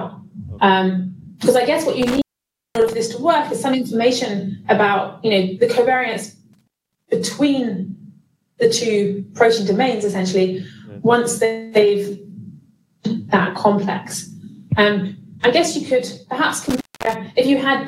Um, because I guess what you this to work is some information about, you know, the covariance between the two protein domains, essentially, once they've that complex. Um, I guess you could perhaps compare if you had